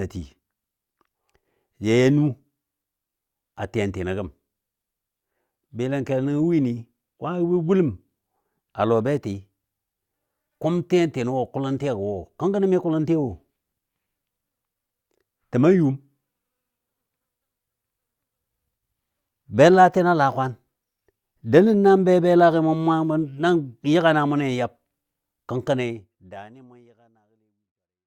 gomnati ja ya nu a tiyantinɔ gəm, bɨləngkel nəngɔ wini, kwangagɔ bə gunəm a lɔ beti kʊm tiyantinɔ wo kʊlən tiyantinɔ wo kəngkɔni mi kʊlən tiya wo. Təma yum, belatina laa kwaan, delən nən be belagi mʊ maa nan yaga naa mʊni yab. Kəngkɔni daani mʊ yaga naagəle win swari a